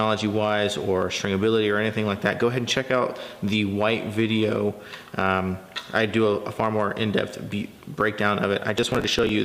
technology wise or stringability or anything like that go ahead and check out the white video um, I do a, a far more in-depth breakdown of it. I just wanted to show you